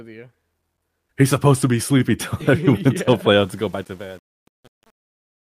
you. He's supposed to be sleepy till everyone, yeah. until go back to bed.